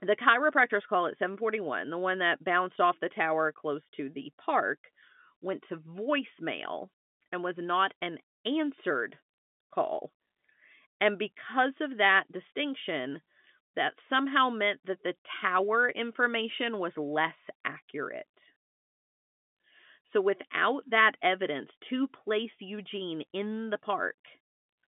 the chiropractor's call at 741, the one that bounced off the tower close to the park, went to voicemail and was not an answered call. And because of that distinction, that somehow meant that the tower information was less accurate. So, without that evidence to place Eugene in the park,